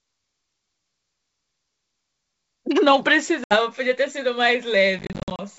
Não precisava, podia ter sido mais leve, nossa.